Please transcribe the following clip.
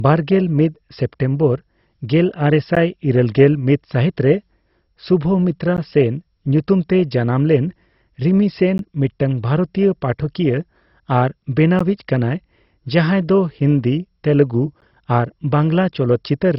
ᱵᱟᱨᱜᱮᱞ ᱢᱤᱛ ᱥᱮᱯᱴᱮᱢᱵᱚᱨ ᱜᱮᱞᱟᱨᱮᱥᱟᱭ ᱤᱨᱟᱹᱞ ᱜᱮᱞ ᱢᱤᱛ ᱥᱟᱹᱦᱤᱛᱨᱮ ᱥᱩᱵᱷᱚᱢᱤᱛᱨᱟ ᱥᱮᱱ ᱧᱩᱛᱩᱢᱛᱮᱭ ᱡᱟᱱᱟᱢ ᱞᱮᱱ ᱨᱤᱢᱤ ᱥᱮᱱ ᱢᱤᱫᱴᱟᱝ ᱵᱷᱟᱨᱚᱛᱤᱭᱟᱹ ᱯᱟᱴᱷᱚᱠᱤᱭᱟᱹ ᱟᱨ ᱵᱮᱱᱟᱣᱤᱡ ᱠᱟᱱᱟᱭ, ᱡᱟᱸᱦᱟᱭᱫᱚ ᱦᱤᱱᱫᱤ, ᱛᱮᱞᱮᱜᱩ ᱟᱨ ᱵᱟᱝᱜᱞᱟ ᱪᱚᱞᱚᱛ ᱪᱤᱛᱟᱹᱨ